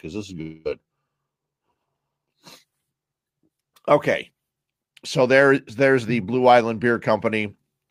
because this is good. Okay, so there's there's the Blue Island Beer Company